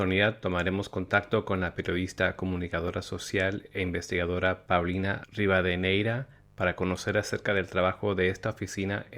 oportunidad tomaremos contacto con la periodista, comunicadora social e investigadora Paulina Rivadeneira para conocer acerca del trabajo de esta oficina